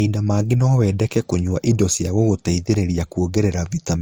Mahinda mangĩ no wendeke kũnyua indo cĩa gũngũteithĩrĩria kuongerera vitamini